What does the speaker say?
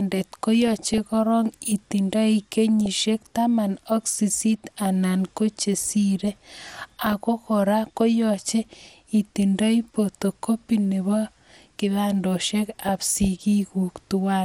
koyache korok itindoi kenyisiek taman ak sisit anan che sire ako kora koyache itindoi photocopy nebo kibandoshekab sikikuk tuwano